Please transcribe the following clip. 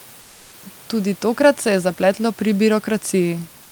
Tudi tokrat se je zapletlo pri birokraciji.